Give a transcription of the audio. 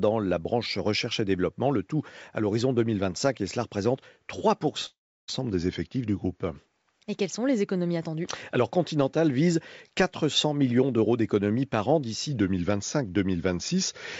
dans la branche recherche et développement, le tout à l'horizon 2025 et cela représente 3% l'ensemble des effectifs du groupe. Et quelles sont les économies attendues Alors Continental vise 400 millions d'euros d'économies par an d'ici 2025-2026.